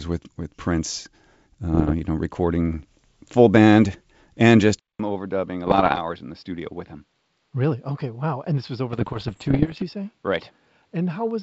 with, with Prince, uh, you know, recording full band and just him overdubbing a lot of hours in the studio with him. Really? Okay, wow. And this was over the course of two years, you say? Right. And how was